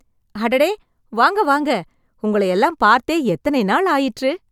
அடடே! வாங்க வாங்க.. உங்களையெல்லாம் பார்த்தே எத்தனை நாள் ஆயிற்று!